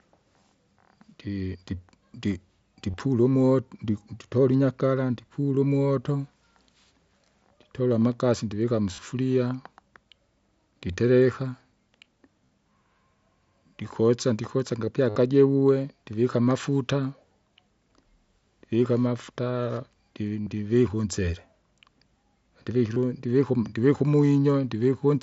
ndi- ndipu- ndi- ndipule umoto ndi- nditola inyakara ndipule umoto, nditole amakasi ndivika musufuria, nditereka, ndikosa ndikosa ngapya kajevue ndivika amafuta, ndivika amaftala ndivi- ndivika unsele, vondivikire ndivikum- ndiviku umwinyo ndivika